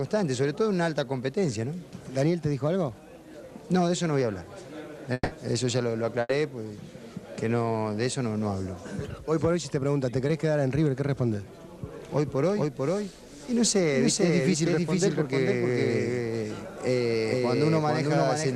constante, sobre todo una alta competencia. ¿no? ¿Daniel te dijo algo? No, de eso no voy a hablar. ¿eh? Eso ya lo, aclaré. Pues, que no, de eso no, hablo. Hoy por hoy si te pregunta, ¿te querés quedar en River? ¿Qué responder Hoy por hoy, y no sé, viste, es difícil responder porque eh, cuando uno maneja sentimientos